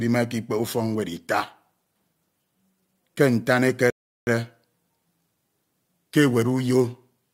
udime ke ikpehe ufọk nwed ita, ke Ntan Ekere, ke Ewed uyo